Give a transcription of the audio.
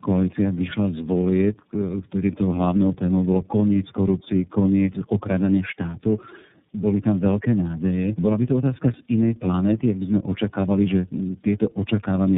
koalícia vyšla z volieb, ktorým tou hlavnou témou bolo koniec korupcii, koniec okradania štátu boli tam veľké nádeje. Bola by to otázka z inej planéty, ak by sme očakávali, že tieto očakávania